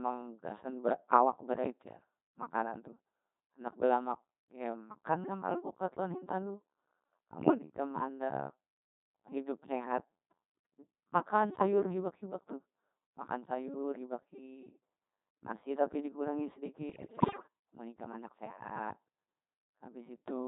Memang gasan awak barait ja makanan tuh handak belamak ya makan kam alpukat lawan hintalu amun ikam handak hidup sehat makan sayur hibak hibak tuh makan sayur hibaki nasi tapi dikurangi sedikit amun ikam handak sehat habis itu